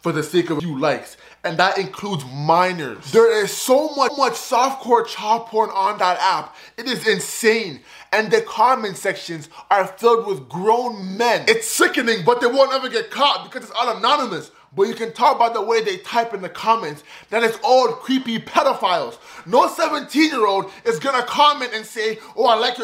for the sake of a few likes. And that includes minors. There is so much softcore child porn on that app. It is insane. And the comment sections are filled with grown men. It's sickening, but they won't ever get caught because it's all anonymous. But you can tell by the way they type in the comments that it's all creepy pedophiles. No 17 year old is gonna comment and say, Oh, I like your